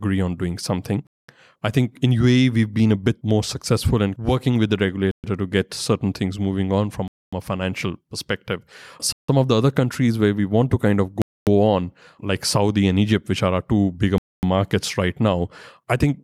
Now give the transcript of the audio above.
agree on doing something. I think in UAE, we've been a bit more successful in working with the regulator to get certain things moving on from a financial perspective. Some of the other countries where we want to kind of go on, like Saudi and Egypt, which are our two bigger markets right now, I think